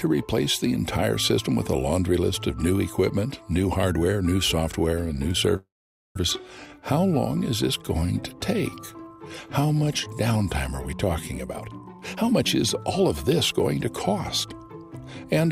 to replace the entire system with a laundry list of new equipment, new hardware, new software, and new services? How long is this going to take? How much downtime are we talking about? How much is all of this going to cost?